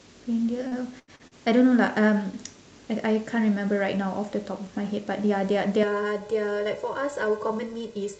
reindeer elk I don't know lah um I I can't remember right now off the top of my head but ya their their their like for us our common meat is